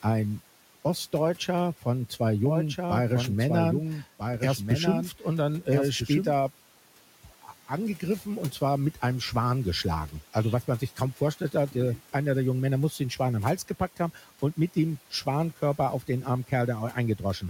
ein Ostdeutscher von zwei jungen bayerischen Männern erst beschimpft und dann äh, später angegriffen und zwar mit einem Schwan geschlagen. Also was man sich kaum vorstellt hat, äh, einer der jungen Männer musste den Schwan am Hals gepackt haben und mit dem Schwankörper auf den armen Kerl da eingedroschen